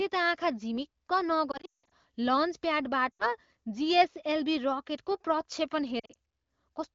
त आँखा झिमिक्क नगरी लन्चप्याडबाट जिएसएलभी रकेटको प्रक्षेपण हेरेँ।